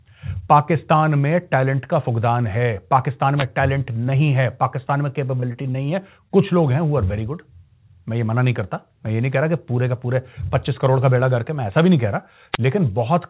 पाकिस्तान में टैलेंट का फुकदान है पाकिस्तान में टैलेंट नहीं है पाकिस्तान में कैपेबिलिटी नहीं है कुछ लोग हैं हु आर वेरी गुड मैं ये मना नहीं करता मैं ये नहीं कह रहा कि पूरे का पूरे 25 करोड़ का बेड़ा करके मैं ऐसा भी नहीं कह रहा लेकिन बहुत